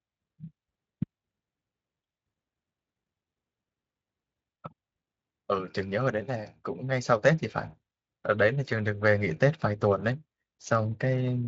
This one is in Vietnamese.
Ừ, Trường nhớ ở đấy là cũng ngay sau Tết thì phải. Ở đấy là Trường được về nghỉ Tết vài tuần đấy. Xong cái